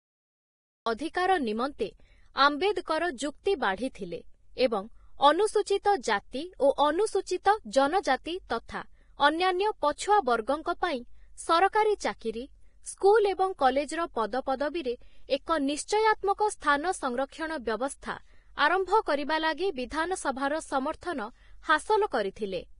ଅଧିକାର ନିମନ୍ତେ ଆମ୍ବେଦକର ଯୁକ୍ତି ବାଢ଼ିଥିଲେ ଏବଂ ଅନୁସୂଚୀତ ଜାତି ଓ ଅନୁସୂଚୀତ ଜନଜାତି ତଥା ଅନ୍ୟାନ୍ୟ ପଛୁଆ ବର୍ଗଙ୍କପାଇଁ ସରକାରୀ ଚାକିରି, ସ୍କୁଲ ଏବଂ କଲେଜର ପଦପଦବୀରେ ଏକ ନିଶ୍ଚୟାତ୍ମକ ସ୍ଥାନ ସଂରକ୍ଷଣ ବ୍ୟବସ୍ଥା ଆରମ୍ଭ କରିବା ଲାଗି ବିଧାନସଭାର ସମର୍ଥନ ହାସଲ କରିଥିଲେ